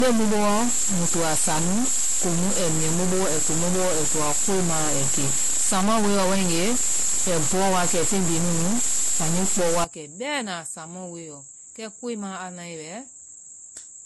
bee mu booɔ muito a sa nu koma ai to miyɛ mu booɔ, ai to mu booɔ ai toalɔ koimaa ai ke, samaoe lɔ waigee ai bɔwu wa kɛ feŋ bihi nunu, anui kpɔwa kɛ bɛɛna, samawoe ɔ, kɛ koimaa a nae wɛ,